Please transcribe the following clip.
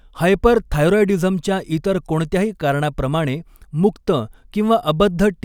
हायपरथायरॉईडीझमच्या इतर कोणत्याही कारणाप्रमाणे, मुक्त किंवा अबद्ध